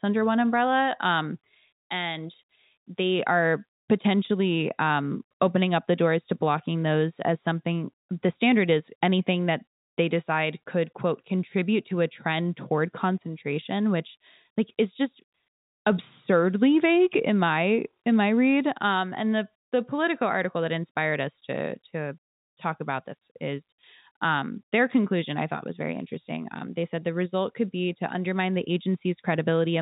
under one umbrella. Um, and they are potentially um, opening up the doors to blocking those as something the standard is anything that they decide could quote contribute to a trend toward concentration which like is just absurdly vague in my in my read um and the the Politico article that inspired us to to talk about this is um, their conclusion i thought was very interesting um, they said the result could be to undermine the agency's credibility